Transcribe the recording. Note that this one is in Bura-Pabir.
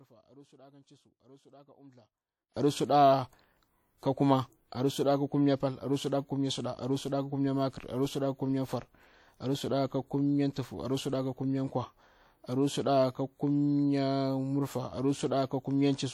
aruu suɗa ka kuma, aruu suɗa ka kimkatang, aruu suɗa ka kumnya suɗa, aruu suɗa ka makr, aruu suɗa ka kummya foar, aruu suɗa ka tuhfu, aruu suɗa kummya nkwa, aruu suɗa ka kummya mmurfah, aruu suɗa ka kummya chissuuw,